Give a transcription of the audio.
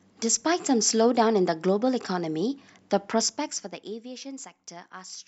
despite some slowdown in the global economy the prospects for the aviation sector are